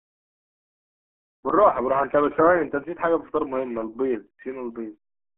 بالراحة بالراحة انت بس ثواني انت نسيت حاجة في الفطار مهمة البيض نسينا البيض